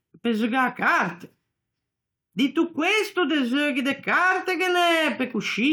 pe zugâ à carte. Dito questo, de zeughi de carte ghe n'é pe coscì,